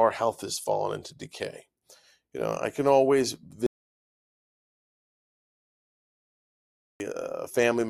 our health has fallen into decay. You know, I can always visit uh, a family